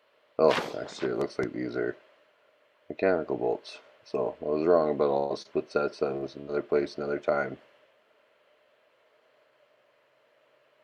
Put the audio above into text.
Oh, actually, it looks like these are mechanical bolts. So I was wrong about all those split sets. That was another place, another time.